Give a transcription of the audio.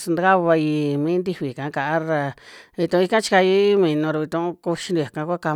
santakavaii mi ntifi ka ka'ara ra vítu ika chikaii minú ra vutu'u kuxintu yaka kúa kama